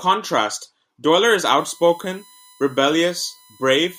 contrast, Doyler is outspoken, rebellious, brave,